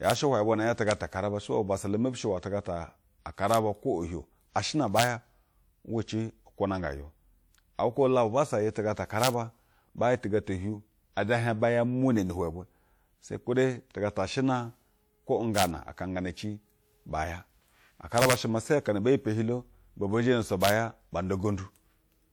Yaa shɛ hwuye bwonu baa ya tɛga to akaraba shɛ bwo bubassa la mepishi uwa akaraba kwo ohiuo. Ashɛna baa ya uwa ci ukwuna yga uywo abu kwubɛ la bubassa yɛ tɛga ta akaraba, baa yɛ tɛga to ohiu. ɛ zhɛ hiɛgg ba ya imunɛ ni ihwɛ bwɛ seyi kwo de tɛga ta ashɛna kwo ggana aka-ggana xi ba ya. Akaraba shɛ maa seyi akana bee ipi ehilo ibɛ bɛɛ zhɛ nyoso ba ya ba nda ugondu.